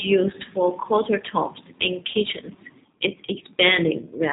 use for countertops in kitchens is expanding